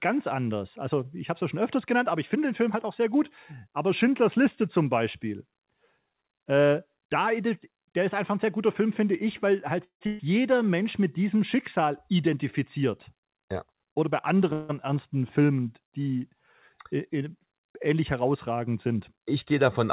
ganz anders. Also ich habe es ja schon öfters genannt, aber ich finde den Film halt auch sehr gut. Aber Schindlers Liste zum Beispiel, äh, da der ist einfach ein sehr guter Film, finde ich, weil halt sich jeder Mensch mit diesem Schicksal identifiziert oder bei anderen ernsten Filmen, die äh, ähnlich herausragend sind? Ich gehe davon